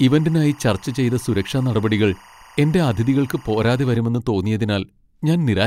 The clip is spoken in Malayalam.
ഇവന്റിനായി ചർച്ച ചെയ്ത സുരക്ഷാ നടപടികൾ എന്റെ അതിഥികൾക്ക് പോരാതെ വരുമെന്ന് തോന്നിയതിനാൽ ഞാൻ